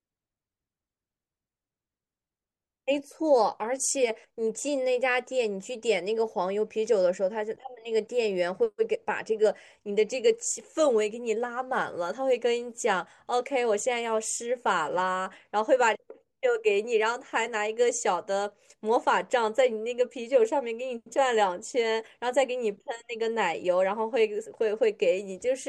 没错，而且你进那家店，你去点那个黄油啤酒的时候，他就他们那个店员会会给把这个你的这个气氛围给你拉满了，他会跟你讲，OK，我现在要施法啦，然后会把这个啤酒给你，然后他还拿一个小的魔法杖在你那个啤酒上面给你转两圈，然后再给你喷那个奶油，然后会会会给你，就